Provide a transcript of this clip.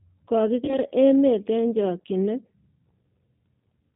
Kokiker emet eng chokinet